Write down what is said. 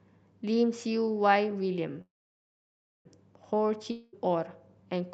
Lim Siew Wai William Hor Chim Or and